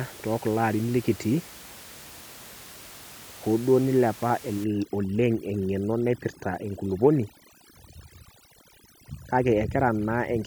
tokulo arin lekitii, hoo duo neilepa oleng eng'eno naipita enkulupuoni, kake egira naa